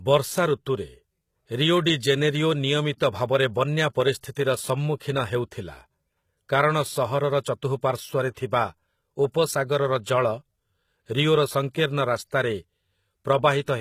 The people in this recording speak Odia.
ବର୍ଷା ଋତୁରେ, ରିଓ ଡି ଜେନେରିଓ ନିୟମିତ ଭାବରେ ବନ୍ୟା ପରିସ୍ଥିତିର ସମ୍ମୁଖୀନ ହେଉଥିଲା, କାରଣ ସହରର ଚତୁଃପାର୍ଶ୍ୱରେ ଥିବା ଉପସାଗରର ଜଳ ରିଓର ସଂକୀର୍ଣ୍ଣ ରାସ୍ତାରେ ପ୍ରବାହିତ